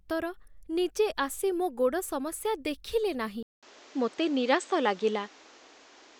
ଡାକ୍ତର ନିଜେ ଆସି ମୋ ଗୋଡ଼ ସମସ୍ୟା ଦେଖିଲେ ନାହିଁ, ମୋତେ ନିରାଶ ଲାଗିଲା।